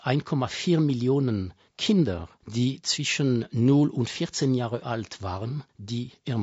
1,4 Millionen Kinder, die zwischen 0 und 14 Jahre alt waren, die